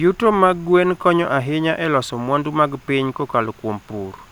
Yuto mag gwen konyo ahinya e loso mwandu mag piny kokalo kuom pur.